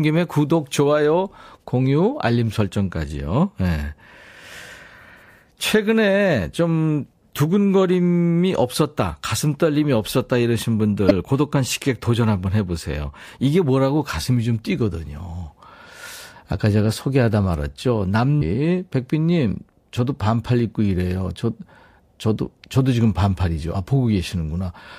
김에 구독, 좋아요, 공유, 알림 설정까지요. 네. 최근에 좀 두근거림이 없었다, 가슴 떨림이 없었다 이러신 분들 고독한 식객 도전 한번 해보세요. 이게 뭐라고 가슴이 좀 뛰거든요. 아까 제가 소개하다 말았죠. 남정희 씨, 백빈님, 저도 반팔 입고 이래요. 저 저도 저도 지금 반팔이죠. 아 보고 계시는구나.